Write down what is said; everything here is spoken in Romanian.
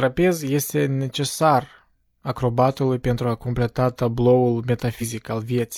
trapez este necesar acrobatului pentru a completa tabloul metafizic al vieții